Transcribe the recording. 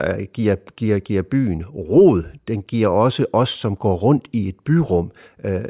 øh, giver, giver, giver byen rod. Den giver også os, som går rundt i et byrum, øh,